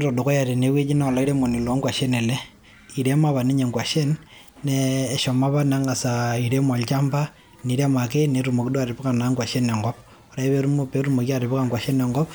dukuya tene wueji naa olairemoni loo nkuashen ele ereimo apa ninye nkuashen eshomo apa nengas airem olchamba nirem ake netumoki duo atipika inkushen enkop ore ake pee etumoki atipika inkushen enkop